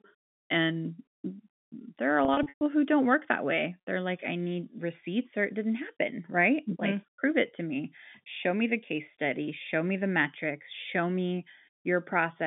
and there are a lot of people who don't work that way. They're like, I need receipts or it didn't happen, right? Mm-hmm. Like, prove it to me. Show me the case study. Show me the metrics. Show me your process